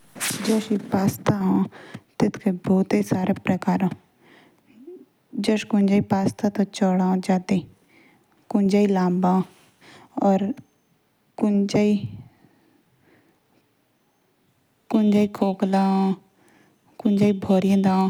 जश पास्ता ए। टी तेतुके भुते पारकर है। कुंजा ही चिदा है। कुंजा ही लंबा है। कुञ्जा ही शन्क्रकित ह। कुंजा